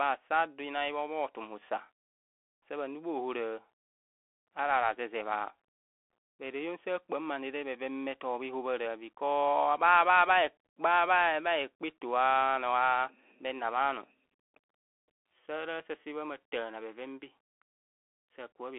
abasasọdọ inabbhobho ọthumusa. Sa bhanu bha ohora ara. Razezebha but heyong sa kpaam bheven bhe tob bhevaana beco bha bha bha bha hekpa ato a henabhe anoọ sa ara asese bho ma thaana be bheven sa bhe